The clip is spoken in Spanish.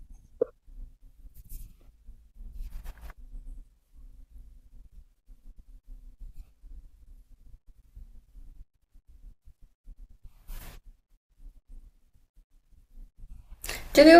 Yo digo